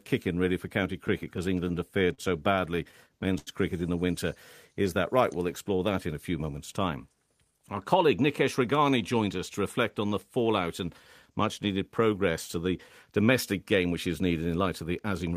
kick in really for county cricket because England have fared so badly men's cricket in the winter. Is that right? We'll explore that in a few moments' time. Our colleague Nikesh Rughani joins us to reflect on the fallout and much needed progress to the domestic game which is needed in light of the Azeem